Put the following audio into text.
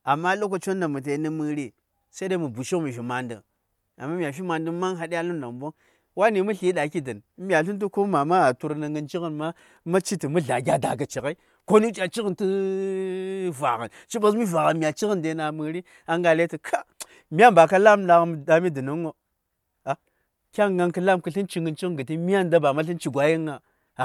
Amma lokaci won ɗaŋ mə ta yi nə məri, sai dai mə bushughai mə fi ma:ndə, amma mya fi ma:ndə ma hadai a ləb namboŋ wa:ni mə sli ɗaki dən, mya slə tu yan mama a tu:r ngin-cigən, ma ci mə zla gya da:gaci-ghai, konu ca ci-gən tə va:gən, ci ɓasmi va:gən mya ci-gənde na məri, a ngalai tu ka, mya:n ba ka la:pm da:mi dəingho kya:n kə slən ci gəncighən gəti mya:n da ma slən ci gwai vəŋ-gha?